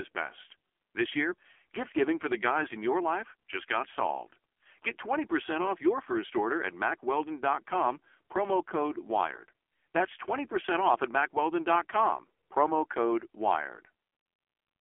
his best. This year, gift giving for the guys in your life just got solved. Get 20% off your first order at mackweldon.com, promo code WIRED. That's 20% off at mackweldon.com, promo code WIRED.